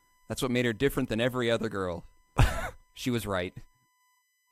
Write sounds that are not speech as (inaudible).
That's what made her different than every other girl. (laughs) she was right.